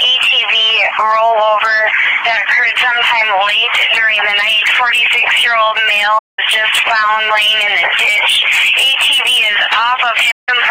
ATV rollover that occurred sometime late during the night. 46 year old male was just found laying in the ditch. ATV is off of him